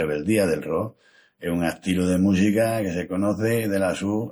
rebeldía del rock. Es un astilu de música que se conoci dela su